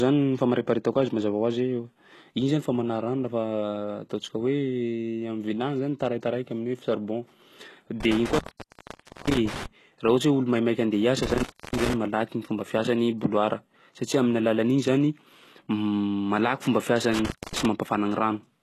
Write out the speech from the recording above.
zany famariparitako azy mazava hoazy, iny zany famanà rano lafa ataontsika hoe am'ville agny zany taritaraiky amin'ny hoe f- saribon. raha ohatsy hoe olo maimaika andeha hiasa malaky ny fomba fiasan'ny bouilloire satsia amin'ny alalan'igny zany malaky fomba fiasany mampafana gny rano.